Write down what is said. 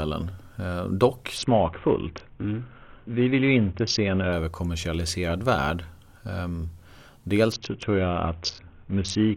modellen. Eh, dock smakfullt. Mm. Vi vill ju inte se en överkommersialiserad värld. Ehm, dels tror jag att musik